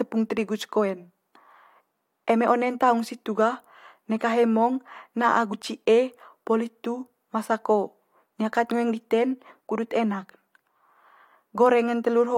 tepung terigu ce koen. Eme one'n taung situ gah neka hemong na'a agu ci'e poli hitu masako nia kat ngoeng dite'n kudut enak'n. Goreng'n telur ho'o